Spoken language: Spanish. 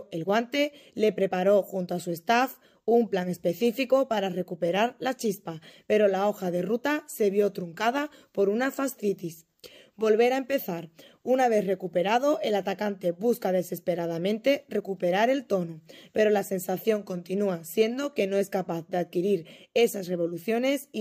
el guante, le preparó junto a su staff un plan específico para recuperar la chispa, pero la hoja de ruta se vio truncada por una fascitis. Volver a empezar. Una vez recuperado, el atacante busca desesperadamente recuperar el tono, pero la sensación continúa siendo que no es capaz de adquirir esas revoluciones y